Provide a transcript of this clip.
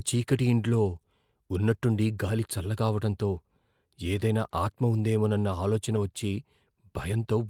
చీకటి ఇంట్లో ఉన్నట్టుండి గాలి చల్లగా అవడంతో ఏదైనా ఆత్మ ఉందేమోనన్న ఆలోచన వచ్చి భయంతో